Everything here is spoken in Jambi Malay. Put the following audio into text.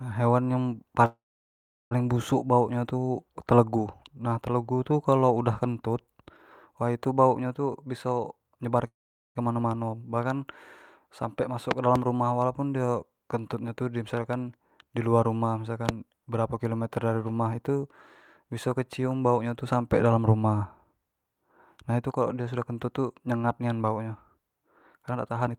hewan yang paling busuk bauk nyo tu telegu, nah telegu tu kalau udah kentut, wai tu bauk nyo tu biso nyebar kemano-mano, bahkan sampe masuk kedalam rumah, walaupun dio kentut tu misalkan di luar rumah, misalkan beberapo kilo meter dari rumah itu biso kecium baruk nyo tu sampe ke dalam rumah, nah itu tu kalo dio sudah kentut tu nyengat nian bauk nyo, yang dak tahan